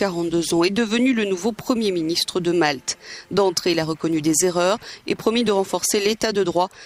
42 ans, est devenu le nouveau Premier ministre de Malte. D'entrée, il a reconnu des erreurs et promis de renforcer l'état de droit,